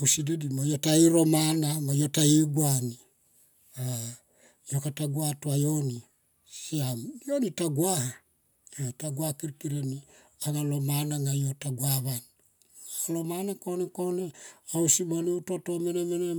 anga de di mo yo ta ve ro mana. Yo kata gua tua yo ni slam. Yo ni tagua anga lo moina nga yo ta gua van. Alo mana nga kone ausi mo ne utor to mene mene